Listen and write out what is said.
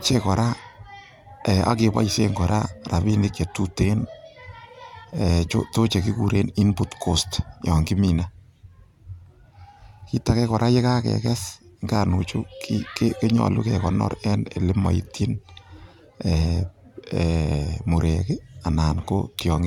kora ak keboishen kora rabinik che tuten to che kiguren input cost yon kimine. Kit age kora ye kagekes nganuk chu, konyolu kegonor en ele moityin murek anan ko tiong'ik